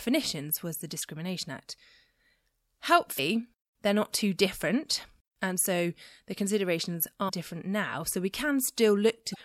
definitions was the Discrimination Act. Helpfully, they're not too different, and so the considerations different now. So we can still look to